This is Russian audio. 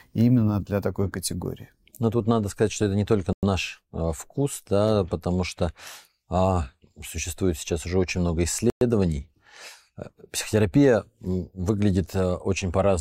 именно для такой категории. Но тут надо сказать, что это не только наш э, вкус, да, потому что а, существует сейчас уже очень много исследований. Э, психотерапия выглядит э, очень